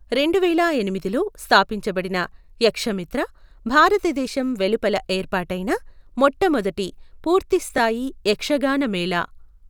రెండువేల ఎనిమిదిలో స్థాపించబడిన యక్షమిత్ర, భారతదేశం వెలుపల ఏర్పాటైన మొట్టమొదటి పూర్తి స్థాయి యక్షగాన మేళా .